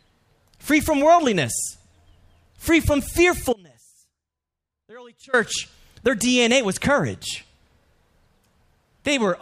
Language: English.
free from worldliness, free from fearfulness. church, their DNA was courage. They were